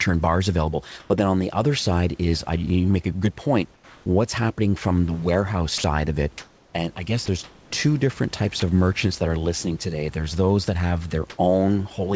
return bars available. But then on the other side is, I, you make a good point. What's happening from the warehouse side of it? And I guess there's two different types of merchants that are listening today. There's those that have their own wholly